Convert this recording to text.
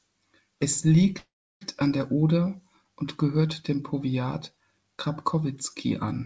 Es liegt an der Oder und gehört dem Powiat Krapkowicki an.